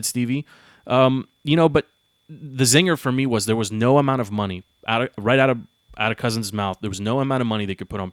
Stevie. Um, you know, but the zinger for me was there was no amount of money out of, right out of out of Cousins' mouth. There was no amount of money they could put on